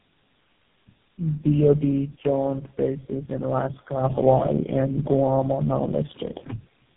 DoD Joint Bases in Alaska, Hawaii and Guam are not listed.